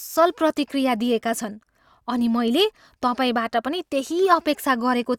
असल प्रतिक्रिया दिएका छन् अनि मैले तपाईँबाट पनि त्यही अपेक्षा गरेको